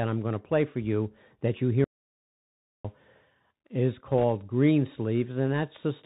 that I'm going to play for you that you hear is called Green Sleeves, and that's the